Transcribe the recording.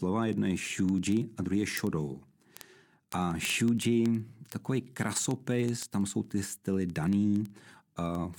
slova. Jedno je shuji a druhé je shodou. A shuji, takový krasopis, tam jsou ty styly daný